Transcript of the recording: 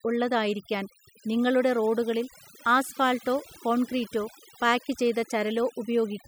ഉള്ളതായിരിക്കാൻ നിങ്ങളുടെ റോഡുകളിൽ ആസ്ഫാൾട്ടോ, കോൺക്രീറ്റോ, പായ്ക്ക് ചെയ്ത ചരലോ ഉപയോഗിക്കുക.